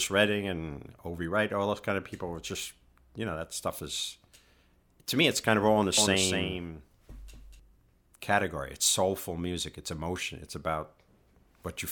Redding and O.V. Wright, all those kind of people. It's just you know that stuff is to me it's kind of all in the same category it's soulful music it's emotion it's about what you